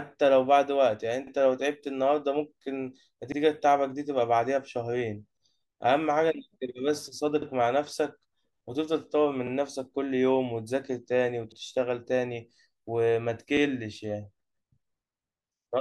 حتى لو بعد وقت يعني انت لو تعبت النهاردة ممكن نتيجة تعبك دي تبقى بعديها بشهرين اهم حاجة انك تبقى بس صادق مع نفسك وتفضل تطور من نفسك كل يوم وتذاكر تاني وتشتغل تاني وما تكلش يعني